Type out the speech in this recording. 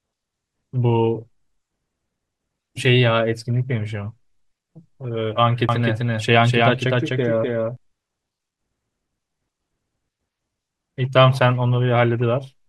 Bu şeyi ya etkinlik miymiş o? Ee, anketini. Şey anket açacaktık ya. İyi, tamam sen onları bir hallediver.